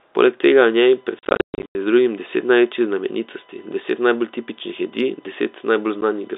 Poleg tega je v njej predstavljenih med drugim deset največjih znamenitosti, deset najbolj tipičnih jedi, deset najbolj znanih